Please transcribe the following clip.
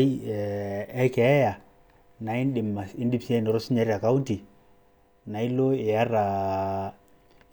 e keeya na indim e indim sinye anoto te county na ilo aiata